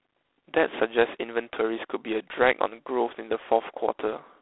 that suggests inventories could be a drag on growth in the fourth quarter